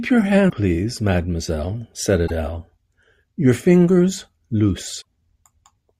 your hands please, mademoiselle," said Adele; "your fingers loose."